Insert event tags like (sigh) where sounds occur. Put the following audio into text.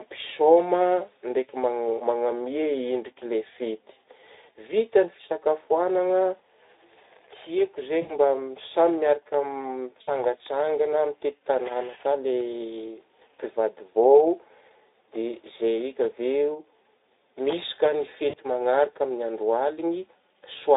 mampisôma ndraiky magnome endriky fety, vita ny fisakafoanagna tiako zegny samy miaraka (hesitation) mitsangatsangana mitety tanagna ka le mpivady vao de zay ka avy eo misy ka fety magnaraka amin'gny andro aligny